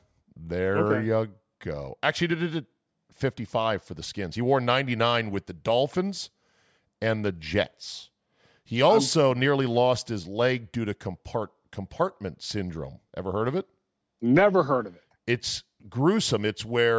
There okay. you go. Actually, did it fifty five for the Skins. He wore ninety nine with the Dolphins and the Jets. He um, also um, nearly lost his leg due to compart- compartment syndrome. Ever heard of it? Never heard of it. It's gruesome. It's where